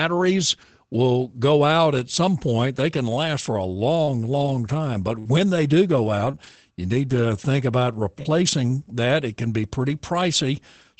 batteries will go out at some point. They can last for a long, long time. But when they do go out, you need to think about replacing that. It can be pretty pricey.